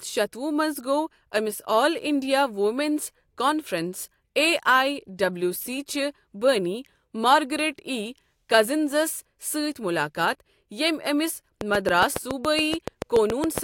شیتوُہ منٛز گوٚو امِس all India women's conference A I W C چہِ بٲنی، مارگریٹ ای کزٕنزس سۭتۍ مُلاقات ، ییٚمہِ امِس مدراس صوبٲئی قونوٗن